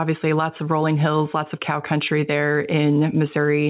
obviously, lots of rolling hills, lots of cow country there in Missouri.